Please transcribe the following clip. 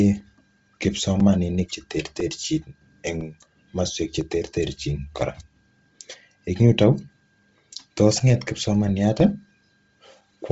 kipsomaninik cheterterchin en komoswek cheterterchin kora en yuto uu tos nget kipsomaniati